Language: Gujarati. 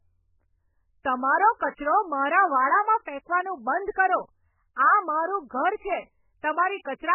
તમારો કચરો મારા વાડામાં ફેંકવાનું બંધ કરો. આ મારું ઘર છે, તમારી